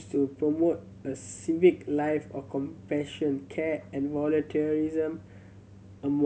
to promote a civic life of compassion care and volunteerism